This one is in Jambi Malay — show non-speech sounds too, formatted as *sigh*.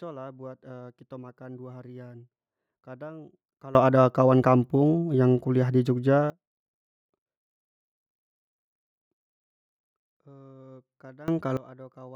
lah buat *hesitation* kito makan duo hari an, kadang kalau ado kawan kampung yang kuliah di jogja *hesitation* kadang kalau ado kawan